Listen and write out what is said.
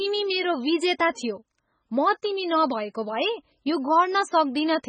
तिमी मेरो विजेता थियौ! म तिमी नभएको भए यो गर्न सक्दिनथेँ।